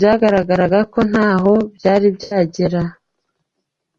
byagaragaraga ko ntaho byari byagera.